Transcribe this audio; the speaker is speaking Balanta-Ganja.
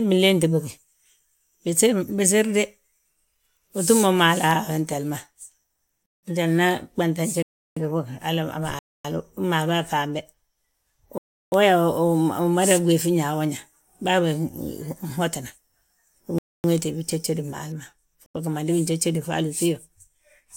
binléeti bógi, bisirde. Utúm mo maalu a wéntele ma, njalna gbente jili bógi, hali ma maalu, maalu ma a ɓambe. Wo yaa umada ɓéeŧi ñaawoñaa, bàbég nhotina, unwéti bijéjedi maalu ma, fo gimandi bijéjedi fo alúŧi yoo,